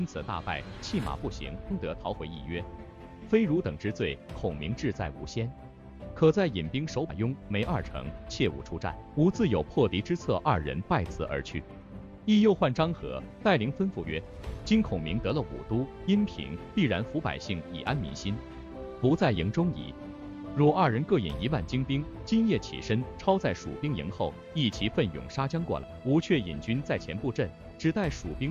此大败，弃马步行，方得逃回。一曰：非汝等之罪，孔明志在无先，可在引兵守把雍、没二城，切勿出战。吾自有破敌之策。二人拜辞而去。亦又唤张合、戴陵吩咐曰：今孔明得了武都、阴平，必然抚百姓以安民心，不在营中矣。汝二人各引一万精兵，今夜起身，抄在蜀兵营后，一齐奋勇杀将过吾却引军在前布阵，只待蜀兵